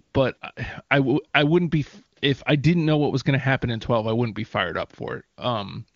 but I I, w- I wouldn't be f- if I didn't know what was going to happen in 12, I wouldn't be fired up for it. Um,